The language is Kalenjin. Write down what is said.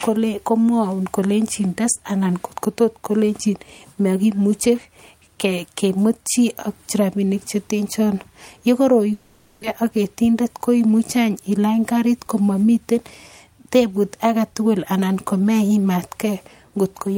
komwaun kolenchin tes anan ko tot kolenchin makimuche ki mut chi ak rapinik che ten chono. Ye koroguye ge ak ketindet ko imuchi any ilany kariit komamite tepuut age tugul anan ko meimatgei ngot ko